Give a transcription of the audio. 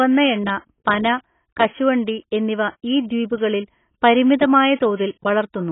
ചുവന്ന എണ്ണ, പന, കശുവണ്ടി എന്നിവ ഈ ദ്വീപുകളിൽ പരിമിതമായ തോതിൽ വളർത്തുന്നു.